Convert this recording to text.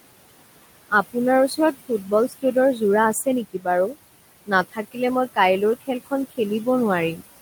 আপোনাৰ ওচৰত ফুটবল ষ্টুডৰ যোৰা আছে নেকি বাৰু? নাথাকিলে মই কাইলৈৰ খেলখন খেলিব নোৱাৰিম।